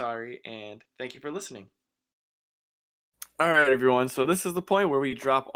sorry and thank you for listening. All right, everyone. So this is the point where we drop